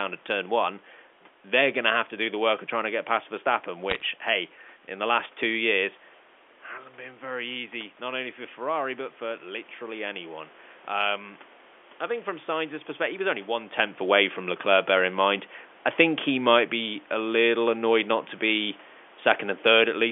down to turn one, they're going to have to do the work of trying to get past Verstappen, which, hey, in the last two years, hasn't been very easy, not only for Ferrari, but for literally anyone. Um, I think from Sainz's perspective, he was only one tenth away from Leclerc, bear in mind. I think he might be a little annoyed not to be second and third, at least,